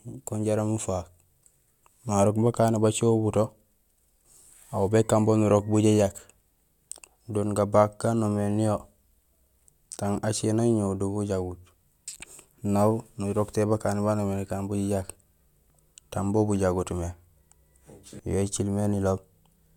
kun jaraam ufaak ùmarok bakané bacé ubuto aw békanbo nurok bujajak doon gabaak gaan noomé niyo tang acé nañoñoow do majagut naw nurok té bakané baan noomé nékaan bujajak tang bo bujagut mé yo écilmé niloob